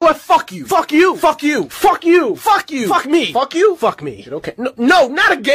But fuck you. Fuck you. Fuck you. Fuck you. Fuck you. Fuck me. Fuck you. Fuck me. Okay. No, no, not again.